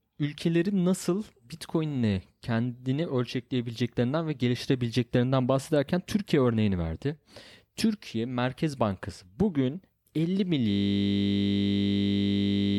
Ülkelerin nasıl Bitcoin'le kendini ölçekleyebileceklerinden ve geliştirebileceklerinden bahsederken Türkiye örneğini verdi. Türkiye Merkez Bankası bugün 50 milyar